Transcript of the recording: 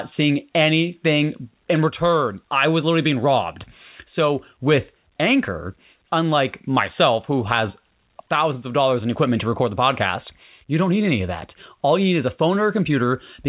seeing anything in return. I was literally being robbed. So, with Anchor, unlike myself, who has thousands of dollars in equipment to record the podcast, you don't need any of that. All you need is a phone or a computer